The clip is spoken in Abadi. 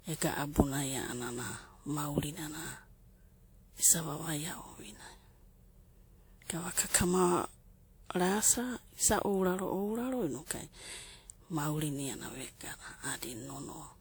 ia ega abunai a'anana maurina, isa vavaia ovinai, gavaka kara, kara'asava isa ouranai ourano a'anana maurina ina vegana a'adina nonoa.